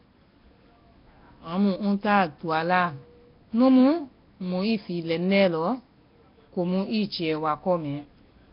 amu ŋ táa dualaa, nu mu mɔ i fii lɛndɛɛ lɔ komu i jɛɛ wákɔ mɛɛ.